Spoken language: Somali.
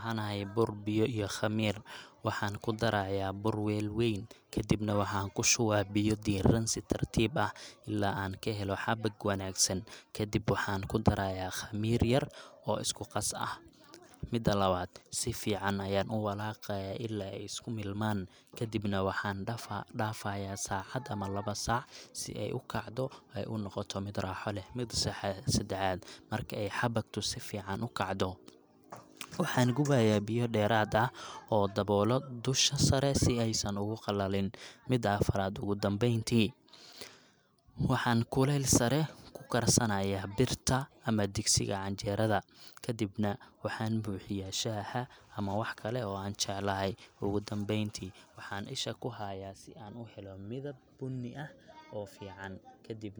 ubaxanaxay buur biyo iyo qamiir, waxan kudaraya buur weel weyn, kadibna waxan kushuwaya biyo diiran si tartib ah, ila an kaxelo dabag wanagsan, kadib waxaan kudaraya qamiir yar oo iskuqas ah, mida lawad sifican ayan uwalagayaaila ay iskumilman, kadibna waxan daafaya sacad ama lawa sac si ay ukacdo ay unogoto mid raxaa leh, mida sadaxad marki ay xabatu si fican ukacdo, waxa gubaya biyo deerat ah, oo dabollo dusha sare, sii ay san ogugalanin, mida afarat ogudambenti, waxam kulel si saree kukarsanaya birta ama digsiga canjerad, kadibna waxan buxiyaa shaxaxa ama wahkale oo an jeclahay, ogudambenti waxa ishaa kuxaaya, si an uxelo midab buni ah, oo fican, kadibna